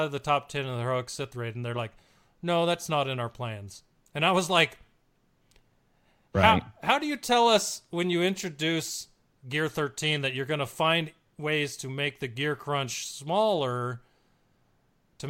of the top 10 of the heroic Sith raid? And they're like, No, that's not in our plans. And I was like, Right. How, how do you tell us when you introduce Gear 13 that you're going to find ways to make the gear crunch smaller to